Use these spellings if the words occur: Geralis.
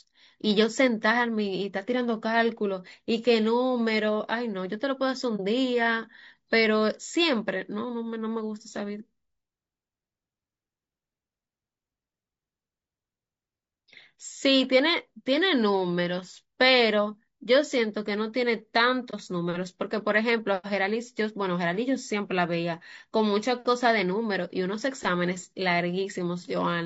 y yo sentarme y estar tirando cálculos y qué número, ay no, yo te lo puedo hacer un día, pero siempre, no, no me, no me gusta saber Sí, tiene, tiene números, pero yo siento que no tiene tantos números, porque por ejemplo, a Geralis, yo, bueno, Geralis yo siempre la veía con muchas cosas de números y unos exámenes larguísimos, Joana,